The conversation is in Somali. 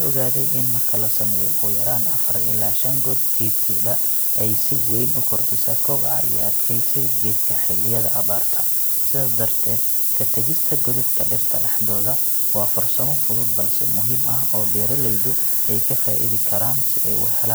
ogaaday in marka la sameeyo ugu yaraan afar illaa shan god geedkiiba, ay si weyn u kordhiso koboca iyo adkeysiga geedka xilliyada abaarta. Sidaas darteed, ka tagista godadka dhirta dhaxdooda waa farsamo fudud balse muhiim ah oo beeraleydu ay ka faa’iidi karaan si ay u helaan